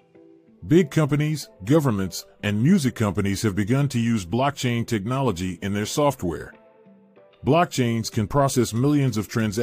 Big companies, governments, and music companies have begun to use blockchain technology in their software. Blockchains can process millions of transactions